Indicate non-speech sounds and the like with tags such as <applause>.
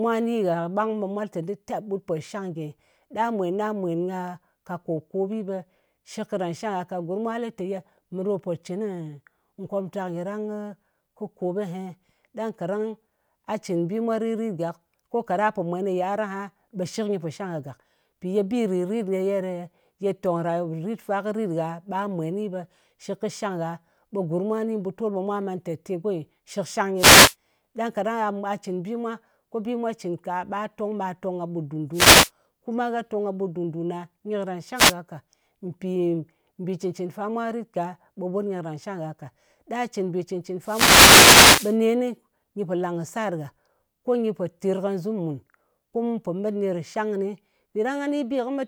mwa ni gha, ɓang ɓe mwa lɨ te, ta ɓut po shang ngyenyɨ. Ɗa mwen ɗa mwen ka ka kòp-kopɓi, ɓe shɨk karan shang gha ka. Gurm mwa lɨ te, ye mè ɗo pò cɨnɨ <hesitation> komptak nyɨ ɗang kɨ kop ahey? Ɗang kaɗang a cɨn bi mwa rit-rit gak, ko kaɗa po mwen ka yɨar aha ɓe shɨk nyɨ pò shang gha gak. Mpì ye bì rìt-rit <unintelligible> ye tong ra kɨ rit gha, ɓe mwenɨ ɓe shɨk kɨ shang gha, ɓe gurm mwa ni mbutol ɓe mwa lɨ te, te go nyi shɨk shang nyɨ ɓang. Ɗang kaɗang gha mwa, cɨn bi mwa ko bi mwa cɨn ka ɓa tong ɓà tong ka ɓut dùn-dun gak. Kuma gha tong ka ɓut ɗùn-dun ɗa ɓe karan shang gha ka. Mpì mbì cɨn-cɨn fa mwa rit ka ɓe ɓut nyɨ karan shang gha ka. Ɗa cɨn mbɨ cɨn-cɨ́n fa mwa rit, ɓe nenɨ nyɨ pò làng kɨ sar gha, ko nyɨ pò terkazɨm mùn, ko mu po met ner kɨ shang kɨni. Be ;dang nga ni bi kɨ met